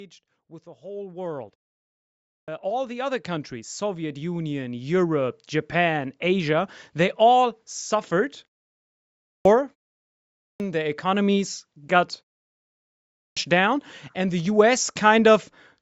with the whole world. uh, all the other countries, Soviet Union, Europe, Japan, Asia, they all suffered from war, their economies got down, and the US kind of